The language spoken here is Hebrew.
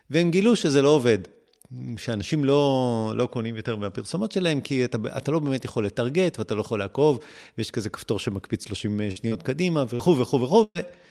והם גילו שזה לא עובד, שאנשים לא, לא קונים יותר מהפרסומות שלהם, כי אתה, אתה לא באמת יכול לטרגט ואתה לא יכול לעקוב, ויש כזה כפתור שמקפיץ 30 שניות קדימה, וכו' וכו' וכו'.